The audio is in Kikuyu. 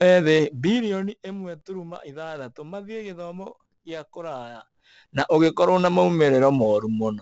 ethĩ bilioni 1.6 mathiĩ gĩthomo kĩa kũraya, na ũgĩkorũo na moimĩrĩro moru mũno.